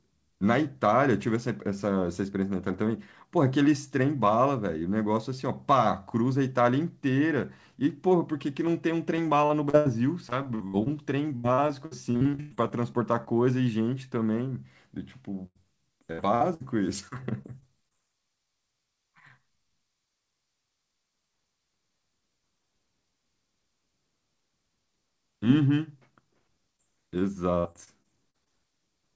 na Itália, eu tive essa, essa, essa experiência na Itália também, porra, aqueles trem bala, velho, o negócio assim, ó, pá, cruza a Itália inteira, e, porra, por que que não tem um trem bala no Brasil, sabe? Ou um trem básico, assim, tipo, pra transportar coisa e gente também, do tipo, é básico isso. Uhum, exato.